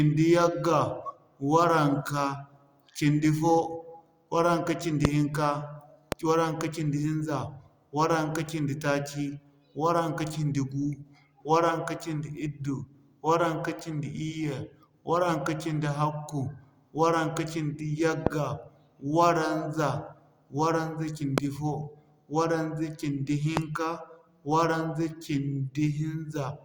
cindi-yagga, waranka, cindi-fo, waranka-cindi hinka, waranka-cindi hinza, waranka-cindi taaci, waranka-cindi gu, waranka-cindi iddu, waranka-cindi iyye, waranka-cindi hakku, waranka-cindi yagga, waranza, waranza-cindi fo, waranza-cindi hinka, waranza-cindi hinza,